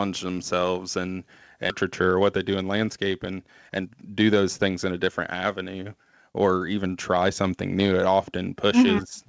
themselves and and portraiture or what they do in landscape and and do those things in a different avenue or even try something new. It often pushes mm-hmm.